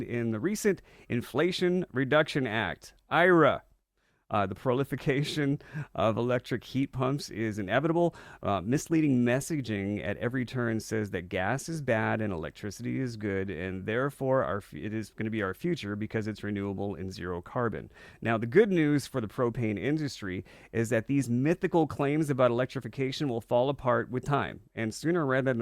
in the recent Inflation Reduction Act, IRA. Uh, the proliferation of electric heat pumps is inevitable. Uh, misleading messaging at every turn says that gas is bad and electricity is good, and therefore our, it is going to be our future because it's renewable and zero carbon. Now, the good news for the propane industry is that these mythical claims about electrification will fall apart with time, and sooner rather